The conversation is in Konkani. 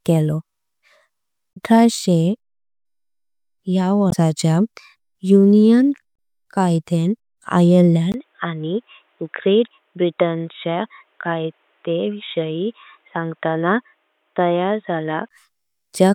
केला अठराशे या वर्षाच्या युनियन कायद्यान। आयर्लंड आनी ग्रेट ब्रिटन च्या कायदे विषयी। संघटन तयार झाला ज्य